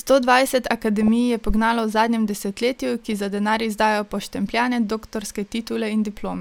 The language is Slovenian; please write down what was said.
Sto dvajset akademij je pognalo v zadnjem desetletju, ki za denar izdajajo poštempljane doktorske titule in diplome.